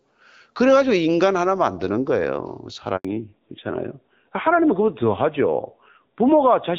그래가지고 인간 하나 만드는 거예요. 사랑이. 그렇잖아요. 하나님은 그것보더 하죠. 부모가 자식